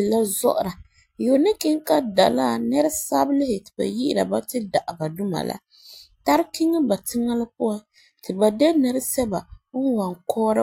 la zɔ'ɔra yuun ni kiŋɛ ka da la nɛresabelesi ti ba yi'ira ba to da'aba duma la tari kiŋɛ ba tiŋa la puan ti ba dɛna nɛresɛba n wan kɔɔra